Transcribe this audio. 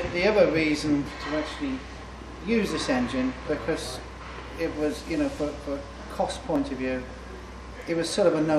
the other reason to actually use this engine because it was, you know, for, for cost point of view, it was sort of a